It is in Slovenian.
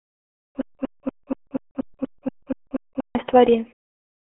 stvari.